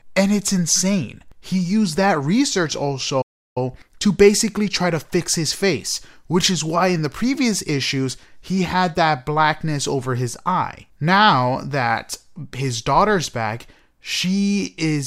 And it's insane. He used that research also to basically try to fix his face, which is why in the previous issues, he had that blackness over his eye. Now that his daughter's back, she is